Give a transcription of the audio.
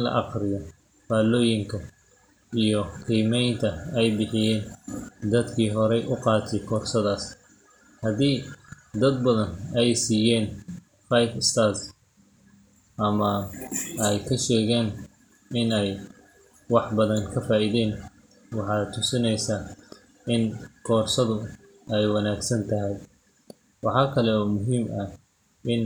la akhriyo faallooyinka iyo qiimeynta ay bixiyeen dadkii horay u qaatay koorsadaas. Haddii dad badan ay siiyeen five stars ama ay ka sheegeen inay wax badan ka faa’iideen, waxay tusinaysaa in koorsadu ay wanaagsan tahay. Waxaa kale oo muhiim ah in.